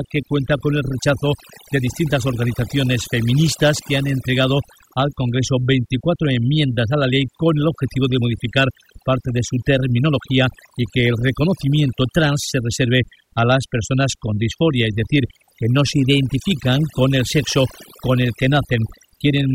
que cuenta con el rechazo de distintas organizaciones feministas que han entregado al Congreso 24 enmiendas a la ley con el objetivo de modificar parte de su terminología y que el reconocimiento trans se reserve a las personas con disforia, es decir, que no se identifican con el sexo con el que nacen. Quieren